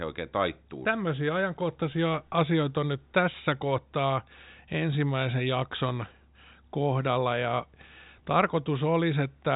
oikein taittuu. Tämmöisiä ajankohtaisia asioita on nyt tässä kohtaa ensimmäisen jakson kohdalla ja tarkoitus olisi, että tämä